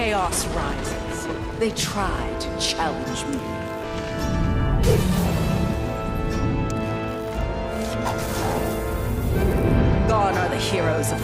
chaos rises, they try to challenge me. the heroes of the